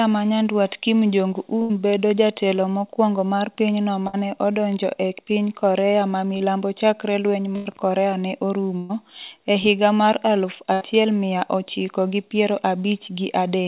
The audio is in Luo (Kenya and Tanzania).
ma nyandwat Kim Jong-un bedo jatelo mokwongo mar pinyno mane odonjo e piny Korea ma Milambo chakre lweny mar Korea ne orumo, e higa mar aluf achiel miya ochiko gi piero abich gi adek